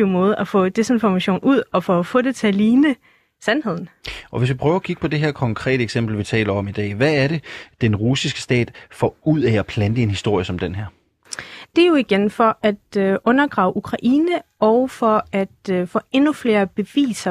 måde at få desinformation ud og for at få det til at ligne sandheden. Og hvis vi prøver at kigge på det her konkrete eksempel, vi taler om i dag, hvad er det, den russiske stat får ud af at plante en historie som den her? Det er jo igen for at øh, undergrave Ukraine og for at øh, få endnu flere beviser